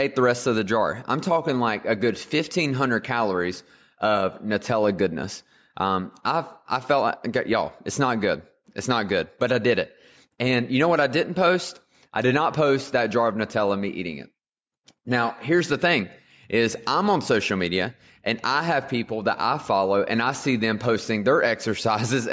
ate the rest of the jar. I'm talking like a good 1,500 calories of Nutella goodness. Um, I I felt like, y'all, it's not good. It's not good, but I did it. And you know what I didn't post? I did not post that jar of Nutella me eating it. Now, here's the thing is I'm on social media and I have people that I follow and I see them posting their exercises